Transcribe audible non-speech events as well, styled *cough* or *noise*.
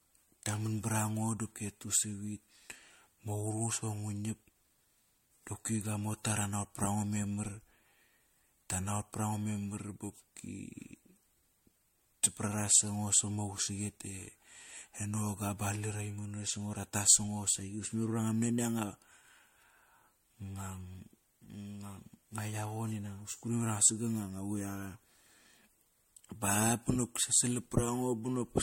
Ktia man barango dopki ete usavit. Ma qurungas ive ngu nap. Dopki gua mota ratnaqot parango memar tanaqot parango memar bopki saporara sango sap ma usik ete nonga ba qalera imone songo, rat tas songo. Saqi, us memar iva nga mania *hesitation* yaqon, inak us kure memar iva sagak anga quyaqa ba bopkisa slap parango banop